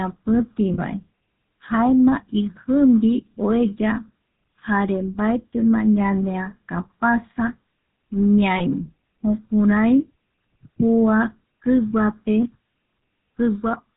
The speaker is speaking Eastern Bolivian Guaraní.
oñeapitivae jaema ijimbi oeya jare mbaetima ñañeakapasa ñai jukukurai kua kiguape, kigua